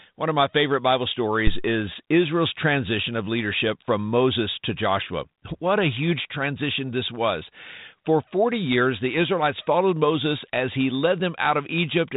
One of my favorite Bible stories is Israel's transition of leadership from Moses to Joshua. What a huge transition this was. For 40 years, the Israelites followed Moses as he led them out of Egypt